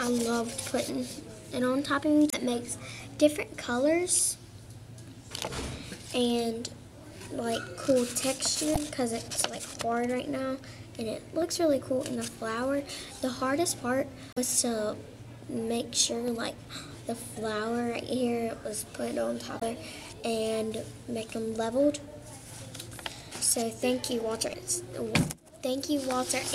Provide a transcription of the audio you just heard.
I love putting it on top of each it makes different colors and like cool texture because it's like hard right now and it looks really cool in the flower. The hardest part was to make sure like the flower right here was put on top other and make them leveled. So thank you Walter thank you Walter